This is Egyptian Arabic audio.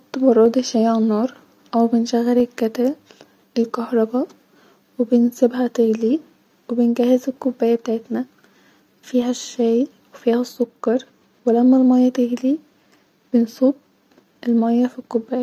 براد الشاي علي النار- او بنشغل الكاتيل الكهربا-وبنسيبها تغلي-وبنجهز الكوبايه بتاعتنا-فيها الشاي-وفيها السكر-ولما الميه تغلي بنصوب-الميه في الكوبايه